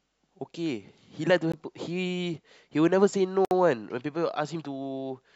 okay he like to help people he he would never say no one when people ask him to